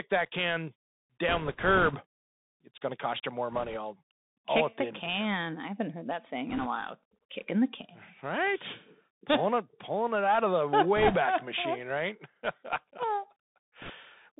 that can down the curb, it's going to cost you more money all, all Kick the, the can. I haven't heard that saying in a while. Kicking the can. Right? pulling it pulling it out of the wayback machine, right?